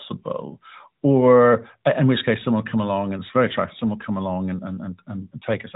possible, or in which case someone will come along and it's very attractive. Someone will come along and and and, and take us